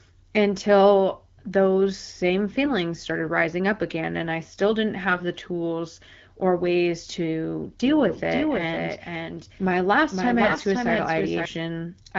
until those same feelings started rising up again. And I still didn't have the tools or ways to deal with it. And my last time I had suicidal ideation, I